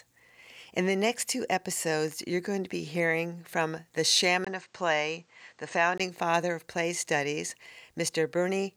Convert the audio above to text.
In the next two episodes, you're going to be hearing from the shaman of play, the founding father of play studies, Mr. Bernie